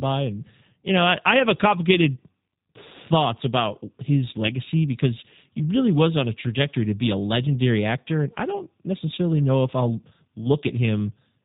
by. And you know, I, I have a complicated thoughts about his legacy because he really was on a trajectory to be a legendary actor, and I don't necessarily know if I'll look at him